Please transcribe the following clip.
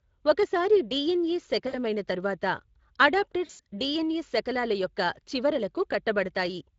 ఒకసారి డిఎన్ఎ శకలమైన తరువాత అడాప్టెర్స్ డిఎన్ఎ శకలాల యొక్క చివరలకు కట్టబడతాయి.